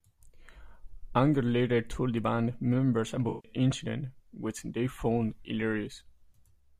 Ungerleider told the band members about incident, which they found hilarious.